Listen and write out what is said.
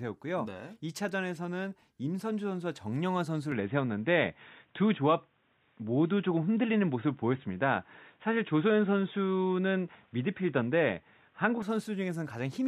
내세웠고요. 네. 2차전에서는 임선주 선수와 정영화 선수를 내세웠는데 두 조합 모두 조금 흔들리는 모습을 보였습니다. 사실 조소연 선수는 미드필더인데 한국 선수 중에서는 가장 힘이